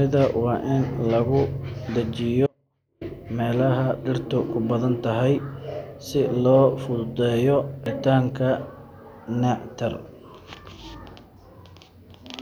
waa in lagu dhejiyaa meelaha dhirtu ku badan tahay si loo fududeeyo helitaanka nectar.